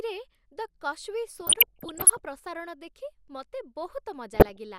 "ଦ କସ୍ବୀ ଶୋ"ର ପୁନଃପ୍ରସାରଣ ଦେଖି ମୋତେ ବହୁତ ମଜା ଲାଗିଲା।